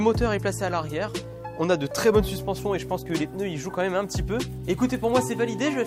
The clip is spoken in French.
moteur est placé à l'arrière, on a de très bonnes suspensions et je pense que les pneus ils jouent quand même un petit peu. Écoutez, pour moi c'est validé, je vais